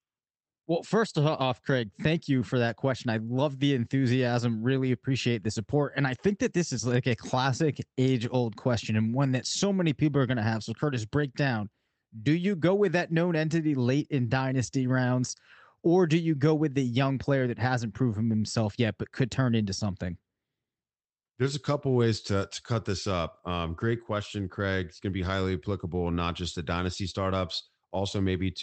Well, first off, Craig, thank you for that question. I love the enthusiasm, really appreciate the support. And I think that this is like a classic age old question and one that so many people are going to have. So, Curtis, break down. Do you go with that known entity late in dynasty rounds, or do you go with the young player that hasn't proven himself yet but could turn into something? There's a couple ways to, to cut this up. Um, great question, Craig. It's going to be highly applicable, not just to dynasty startups also maybe to